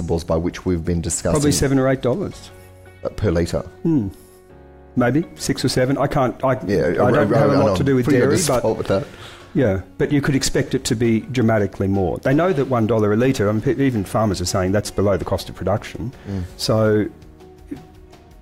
by which we've been discussing? Probably seven or eight dollars uh, per litre. Hmm. Maybe six or seven. I can't. I, yeah, I don't have a lot to do with dairy, but with yeah, but you could expect it to be dramatically more. They know that one dollar a litre. I mean, even farmers are saying that's below the cost of production. Mm. So